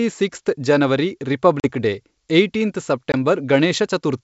Sixth January republic day, eighteenth September Ganesha Chaturthi.